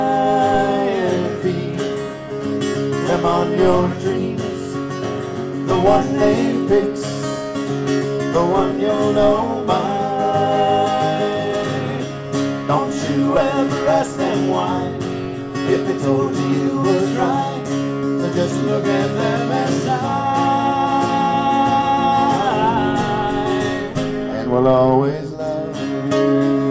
and feed them on your dreams. The one they fix someone you'll know by. Don't you ever ask them why, if they told you you was right, so just look at them and sigh. And we'll always love you,